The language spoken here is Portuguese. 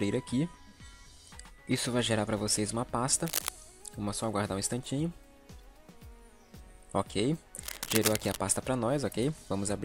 aqui. Isso vai gerar para vocês uma pasta. Vamos só aguardar um instantinho. Ok gerou aqui a pasta para nós, ok? Vamos abrir